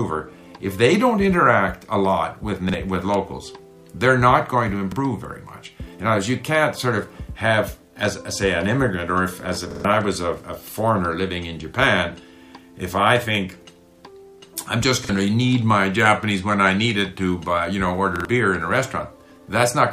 if they don't interact a lot with, with locals, they're not going to improve very much. You know, as you can't sort of have, as say, an immigrant, or if, as when I was a, a foreigner living in Japan, if I think I'm just going to need my Japanese when I need it to buy, you know, order beer in a restaurant. That's not